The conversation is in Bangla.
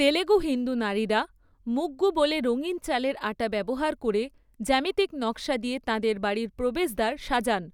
তেলুগু হিন্দু নারীরা মুগ্গু বলে রঙিন চালের আটা ব্যবহার করে জ্যামিতিক নক্‌শা দিয়ে তাঁদের বাড়ির প্রবেশদ্বার সাজান।